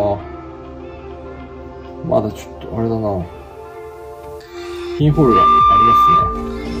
まだちょっとあれだなピンホールがありますね